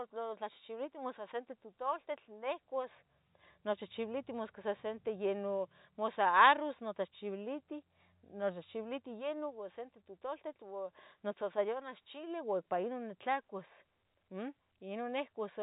notlachihchivilihtoc mas sa. sente tutultitl nihcuas Nochihchiviliti masque sa sente yenun. mus sa arruz notahchivilitih, nutahchiviliti. yenun u sente tutultil ua notzatzayanas chile. ua pa inun nitlacuas, mm, inun nehcos